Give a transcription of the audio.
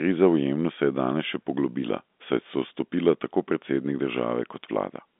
Kriza v Jemnu se je danes še poglobila, saj sta odstopila tako predsednik države kot vlada.